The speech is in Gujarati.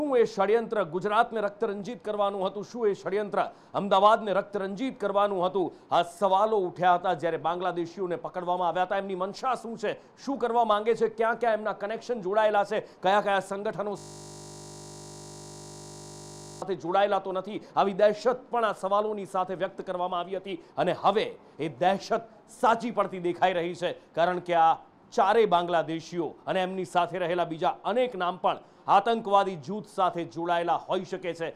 એ ષડયંત્ર ગુજરાતને રક્તરંજિત કરવાનું હતું શું એ ષડયંત્ર અમદાવાદને રક્તરંજિત કરવાનું હતું આ સવાલો ઉઠ્યા હતા જ્યારે બાંગ્લાદેશીઓને પકડવામાં આવ્યા હતા એમની મનશા શું છે શું કરવા માંગે છે ક્યાં ક્યાં એમના કનેક્શન જોડાયેલા છે કયા કયા સંગઠનો સાથે જોડાયેલા તો નથી આવી દહેશત પણ આ સવાલોની સાથે વ્યક્ત કરવામાં આવી હતી અને હવે એ દહેશત સાચી પડતી દેખાઈ રહી છે કારણ કે આ ચારેય બાંગ્લાદેશીઓ અને એમની સાથે રહેલા બીજા અનેક નામ પણ આતંકવાદી જૂથ સાથે જોડાયેલા હોઈ શકે છે